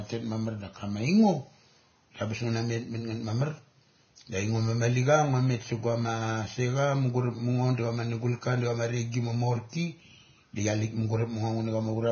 tet mamar daka ma aingo da bes ngu na net ma ngeth mamar. Da aingo ma mali cha ngua met su guama mugurup mango da cha ma nugulka da cha ma areng i ma morki. Dichia lik mugurup ngo nga na chama